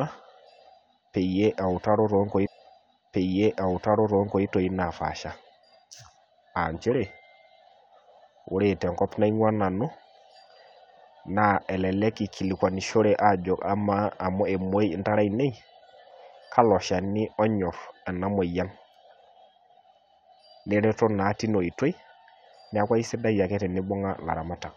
peeyie eutaro too nkoitoi naapaasha .ncheree koree te nkop naingu a nanu naa elelek ikilikuanishore ajoo oree emuwei intare ainei kalo shani ooonyorr inamweyian nereto naa tinaoitoi niaku kesidai akee tenereto ilaramatak.